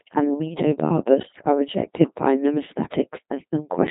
and Mediobarbus are rejected by Numismatics as unquestionably